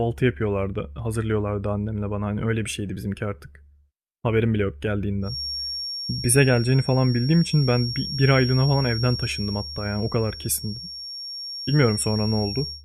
kahvaltı yapıyorlardı hazırlıyorlardı annemle bana hani öyle bir şeydi bizimki artık. Haberim bile yok geldiğinden. Bize geleceğini falan bildiğim için ben bir, bir aylığına falan evden taşındım hatta yani o kadar kesindim. Bilmiyorum sonra ne oldu.